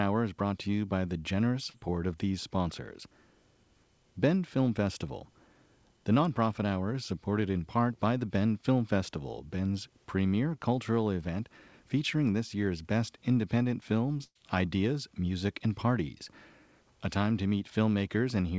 Hour is brought to you by the generous support of these sponsors Bend Film Festival. The Nonprofit Hour is supported in part by the Bend Film Festival, Bend's premier cultural event featuring this year's best independent films, ideas, music, and parties. A time to meet filmmakers and hear